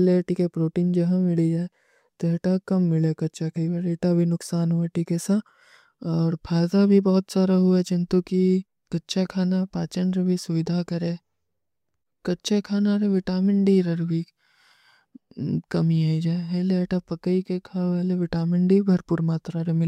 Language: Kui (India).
ଖାଈଵା ଫାଯଦା ଔର ନୁକସାନ, ଜିନ୍ଟୋ କୀ ଅମାଂକୋ ଫାଯଦା ହୁଆ।